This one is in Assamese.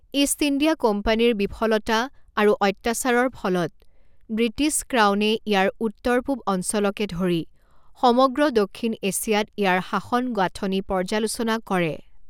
ইষ্ট ইণ্ডিয়া কোম্পানীৰ বিফলতা আৰু অত্যাচাৰৰ ফলত ব্ৰিটিছ ক্ৰাউনে ইয়াৰ উত্তৰ পূব অঞ্চলকে ধৰি সমগ্ৰ দক্ষিণ এছিয়াত ইয়াৰ শাসন গাঁথনি পৰ্যালোচনা কৰে।